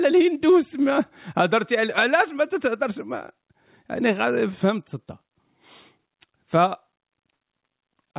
الهندوس ما هضرتي علاش ما تتهضرش ما يعني فهمت سطه ف